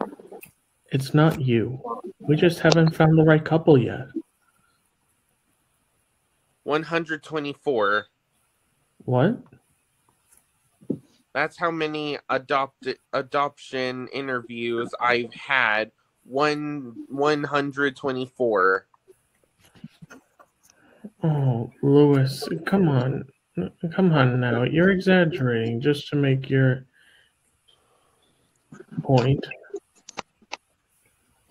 It's not you. We just haven't found the right couple yet. 124. What? That's how many adopt adoption interviews I've had. One 124. Oh, Lewis, come on. Come on now. You're exaggerating just to make your point.